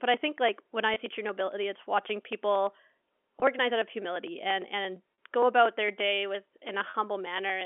but I think like when I see true nobility, it's watching people organize out of humility and and go about their day with in a humble manner and,